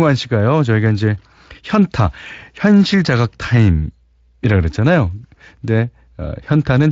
씨가요. 저희가 이제 현타, 현실 자각 타임이라 고 그랬잖아요. 근데 어, 현타는